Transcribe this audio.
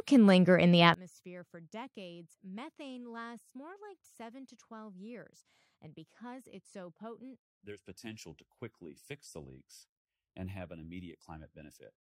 can linger in the atmosphere for decades, methane lasts more like 7 to 12 years. And because it's so potent, there's potential to quickly fix the leaks and have an immediate climate benefit.